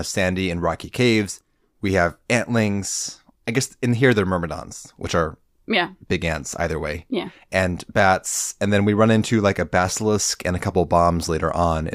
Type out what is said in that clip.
of sandy and rocky caves. We have antlings. I guess in here they're myrmidons, which are yeah big ants either way. Yeah. And bats. And then we run into like a basilisk and a couple bombs later on in